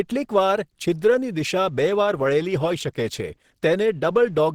કેટલીકવાર, છિદ્રની દિશા બે વાર વળેલી હોઈ શકે છે તેને 'ડબલ